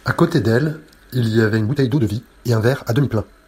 À côté d'elle, il y avait une bouteille d'eau-de-vie et un verre à demi plein.